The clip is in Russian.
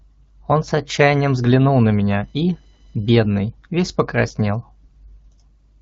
Он с отчаянием взглянул на меня и, бедный, весь покраснел.